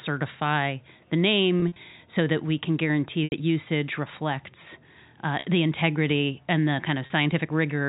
certify the name so that we can guarantee that usage reflects uh, the integrity and the kind of scientific rigor